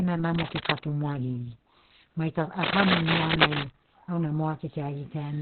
namo kika tu moageri mai atanuni nuganai auna moga kekei agitaiani